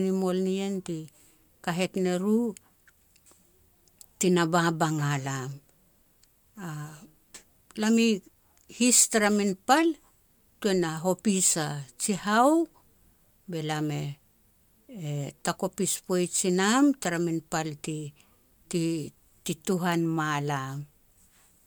animal nien ti kahet ne ru, ti na babang a lam. A lam i his tara min pal, tuan a hopis a jihau, be lam e-e takopis poij i nam tara min pal ti-ti-ti tuhan ma lam.